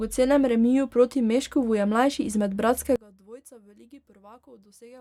dragocenem remiju proti Meškovu je mlajši izmed bratskega dvojca v ligi prvakov dosegel